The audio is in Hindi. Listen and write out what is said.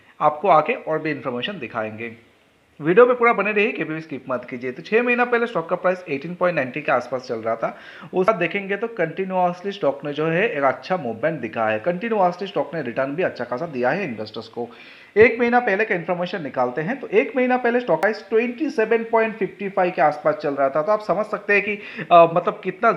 आपको आके और भी इन्फॉर्मेशन दिखाएंगे वीडियो में पूरा बने रही कभी भी स्किप मत कीजिए तो छः महीना पहले स्टॉक का प्राइस 18.90 के आसपास चल रहा था उसके बाद देखेंगे तो कंटिन्यूसली स्टॉक ने जो है एक अच्छा मूवमेंट दिखा है कंटिन्यूसली स्टॉक ने रिटर्न भी अच्छा खासा दिया है इन्वेस्टर्स को एक महीना पहले का इन्फॉर्मेशन निकालते हैं तो एक महीना पहले स्टॉक प्राइस 27.55 के आसपास चल रहा था तो आप समझ सकते हैं कि आ, मतलब कितना